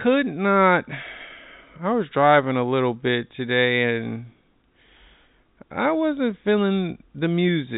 could not. I was driving a little bit today and I wasn't feeling the music.